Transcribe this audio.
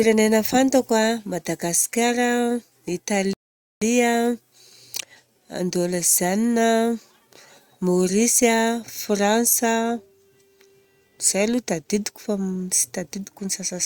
firenena fantako an, Madagasikara an: Italia an, Indonesianina, Maurice an, France an. Zay aloha ny tadidiko fa ny tsy tadidiko tokony